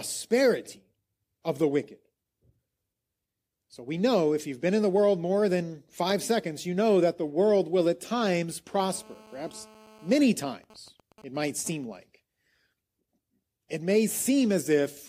prosperity of the wicked. So we know if you've been in the world more than five seconds, you know that the world will at times prosper, perhaps many times, it might seem like. It may seem as if